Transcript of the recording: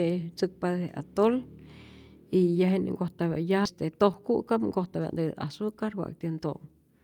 ntzäkpatä je atol y ya jenä nkojtapyat ya este tojku'kap nkojtapya'ntetä azucar wa'ktyä nto'nhu,